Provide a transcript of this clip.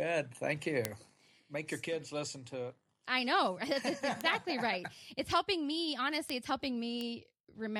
Good. Thank you. Make your kids listen to it. I know. That's, that's exactly right. It's helping me, honestly, it's helping me remember